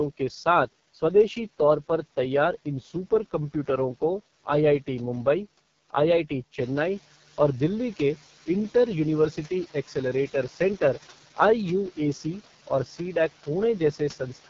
के साथ स्वदेशी तौर पर तैयार इन सुपर कंप्यूटरों को आईआईटी मुंबई, आईआईटी चेन्नई और दिल्ली के inter university accelerator centre IUAC और सीडैक पुणे जैसे संस्थानों